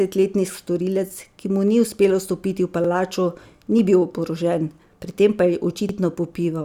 storilec, ki mu ni uspelo vstopiti v palačo, ni bil oborožen, pred tem pa je očitno popival.